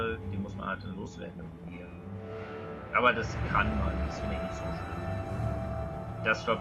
den muss man halt dann loswerden irgendwie. Aber das kann man, das finde ich nicht so schlimm. Das Stolpern